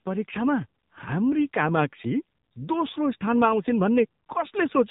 परीक्षामा हाम्री कामाक्षी दोस्रो स्थानमा आउँछिन् भन्ने कसले